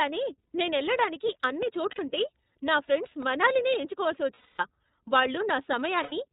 నేనెళ్ళడానికి అన్ని చోట్లుంటే నా ఫ్రెండ్స్ మనాలినే ఎంచుకోవలసి వచ్చిందా? వాళ్ళు నా సమయాన్ని,